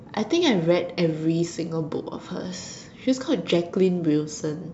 I think I read every single book of hers she's called Jacqueline Wilson